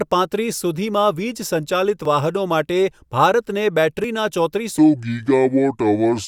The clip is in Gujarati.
પાંત્રીસ સુધીમાં વીજ સંચાલિત વાહનો માટે ભારતને બૅટરીના ચોત્રીસસો ગીગાવૉટ અવર્સની